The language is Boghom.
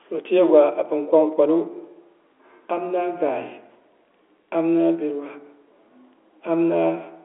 Toh tiyegwa abin kon kwalu, am da ghai, am na birwa, am na